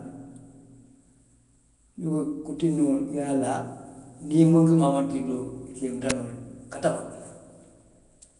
Doolu kutindiŋo niŋ i ye a laa. niŋ muŋ ka maamaŋ tilibiloo. i ka i muta noo le katabakeparisiko